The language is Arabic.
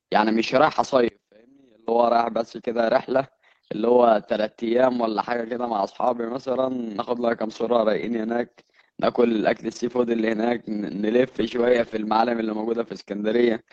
يعني مش رايح اصيف فاهمني اللي هو رايح بس كده رحلة اللي هو تلات ايام ولا حاجة كده مع اصحابي مثلا ناخد لها كام صورة رايقين هناك ناكل الاكل السي فود اللي هناك ن- نلف شوية في المعالم اللي موجودة في اسكندرية